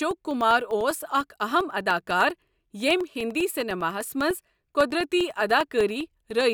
اَشوک کُمار اوس اَکھ اَہم اَداکار ییٚمۍ ہنٛدی سیٚنِماہس منٛز قۄدرٔتی اَداکٲری رٲیِج